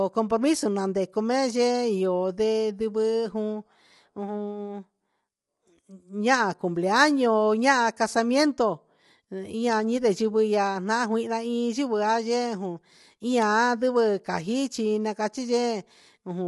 compromiso na ndecu ndee yee ndoo ndivɨ ahan cumpleao anan casamiento ian e na juihna na yee ivɨ a yee a ian ndivɨ na cachi yee